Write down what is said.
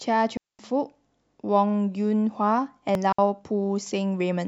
Chia Cheong Fook Wong Yoon Wah and Lau Poo Seng Raymond